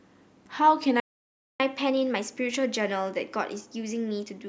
how can I pen in my spiritual journal that God is using me to do